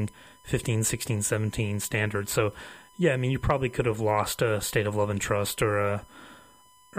15, 16, 17 standards. So yeah, I mean you probably could have lost a State of Love and Trust or a